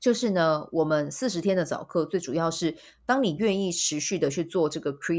就是呢，我们四十天的早课最主要是，当你愿意持续的去做这个 k r a